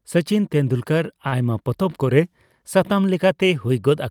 ᱥᱚᱪᱤᱱ ᱴᱮᱱᱰᱩᱞᱠᱚᱨ ᱟᱭᱢᱟ ᱯᱚᱛᱚᱵ ᱠᱚᱨᱮ ᱥᱟᱛᱟᱢ ᱞᱮᱠᱟᱛᱮᱭ ᱦᱩᱭ ᱜᱚᱫ